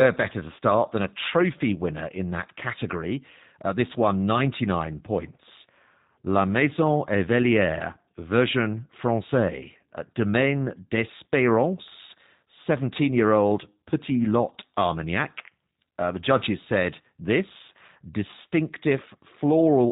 better to start than a trophy winner in that category? Uh, this won 99 points. La Maison et Velier, version française, uh, Domaine d'Espérance, 17 year old Petit Lot Armagnac. Uh, the judges said this distinctive floral